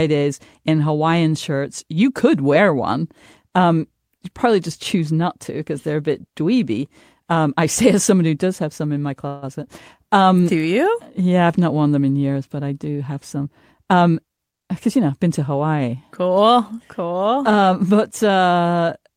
Fridays in Hawaiian shirts, you could wear one. Um, you probably just choose not to because they're a bit dweeby. Um, I say as someone who does have some in my closet. Um, do you? Yeah, I've not worn them in years, but I do have some. because um, you know, I've been to Hawaii. Cool, cool. Uh, but uh,